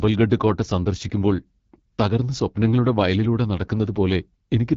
കുംഭൽഗഡ് കോട്ട സന്ദർശിക്കുമ്പോൾ തകർന്ന സ്വപ്നങ്ങളുടെ വയലിലൂടെ നടക്കുന്നതുപോലെ എനിക്ക്